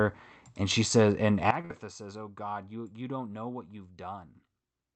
and she says and agatha says oh god you you don't know what you've done